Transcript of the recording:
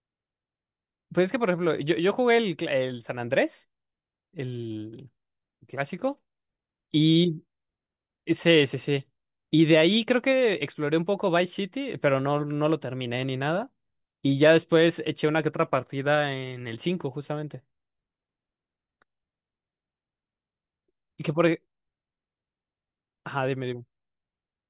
pues es que, por ejemplo, yo, yo jugué el, cl- el San Andrés, el clásico, y Sí, sí, sí. Y de ahí creo que exploré un poco Vice City, pero no, no lo terminé ni nada. Y ya después eché una que otra partida en el 5 justamente. Y que por... ej- Ajá, dime, dime.